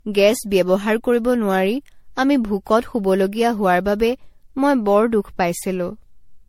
Gas ব্যৱহাৰ কৰিব নোৱাৰি আমি ভোকত শুবলগীয়া হোৱাৰ বাবে মই বৰ দুখ পাইছিলোঁ।